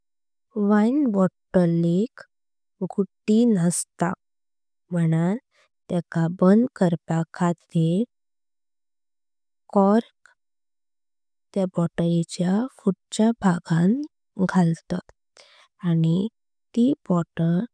Wine bottle लक गड्डी नस्त म्हणन तेका बंद करप खातीर। एक कॅप्सुल कसा बॉटल च्य फुडच्य भगान घालतात आणि। ती बॉटल